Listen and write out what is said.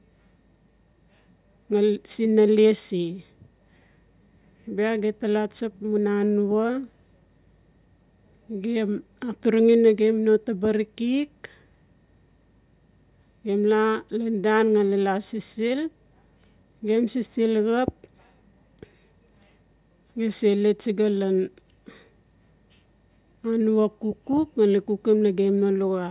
siin nale se. Bia geta laa tsap mu hanua gem aturungi nagem no tabarikik gem la lan dan ngali la sisil. gem sisil xap gesele tsiga lan anuak kukuk nglai kukim nagem no luxal.